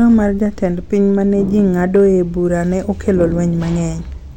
mar jatend piny ma ne ji ng’adoe bura ne okelo lweny mang’eny,